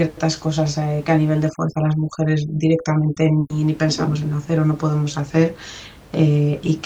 ciertas cosas eh, que a nivel de fuerza las mujeres directamente ni, ni pensamos en hacer o no podemos hacer eh, y